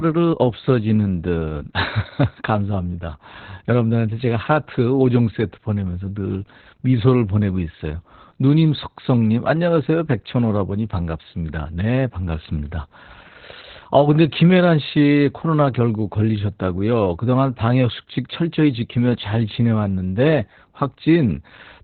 사르르 없어지는 듯. 감사합니다. 여러분들한테 제가 하트 5종 세트 보내면서 늘 미소를 보내고 있어요. 누님 속성님, 안녕하세요. 백천오라보니 반갑습니다. 네, 반갑습니다. 어, 근데 김혜란 씨 코로나 결국 걸리셨다고요. 그동안 방역 수칙 철저히 지키며 잘 지내왔는데 확진